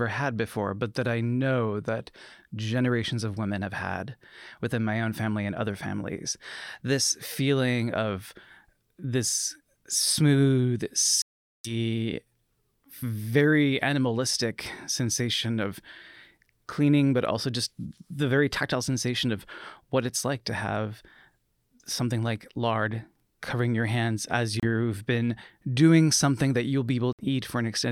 had before, but that I know that generations of women have had within my own family and other families. This feeling of this smooth, silky very animalistic sensation of cleaning, but also just the very tactile sensation of what it's like to have something like lard covering your hands as you've been doing something that you'll be able eat for an extended